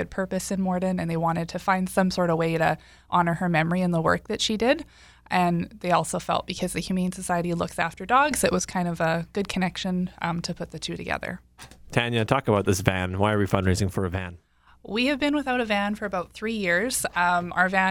good purpose in Morden and they wanted to find some sort of way to honor her memory and the work that she did. And they also felt because the Humane Society looks after dogs, it was kind of a good connection um, to put the two together. Tanya, talk about this van. Why are we fundraising for a van? We have been without a van for about three years. Um, our van